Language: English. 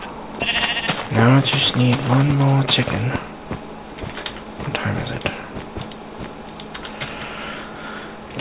Now I just need one more chicken.